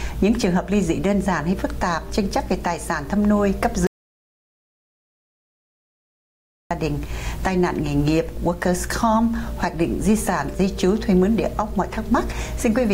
những trường hợp ly dị đơn giản hay phức tạp, tranh chấp về tài sản thâm nuôi, cấp dưỡng gia đình, tai nạn nghề nghiệp, workers comp, hoạch định di sản, di trú, thuê mướn địa ốc mọi thắc mắc. Xin quý vị